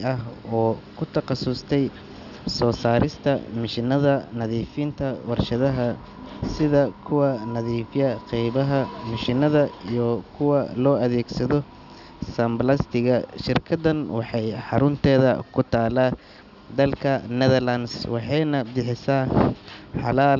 ah oo ku takhasustay soo saarista mishiinada nadiifinta warshadaha sida kuwa nadiifiya qaybaha mishiinada iyo kuwa loo adeegsado sandblasting. Shirkaddan waxay xarunteedu ku taallaa dalka Netherlands, waxayna bixisaa xalal